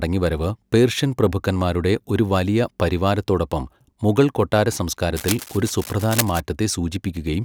മടങ്ങിവരവ് Persian പ്രഭുക്കന്മാരുടെ ഒരു വലിയ പരിവാരത്തോടൊപ്പം മുഗൾ കൊട്ടാര സംസ്കാരത്തിൽ ഒരു സുപ്രധാന മാറ്റത്തെ സൂചിപ്പിക്കുകയും